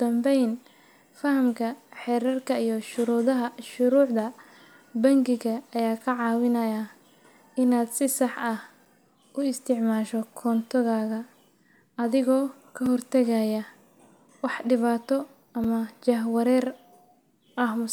dambeyn, fahamka xeerarka iyo shuruucda bangiga ayaa kaa caawinaya inaad si sax ah u isticmaasho konto-gaaga, adigoo ka hortagaya wax dhibaato ama jahwareer ah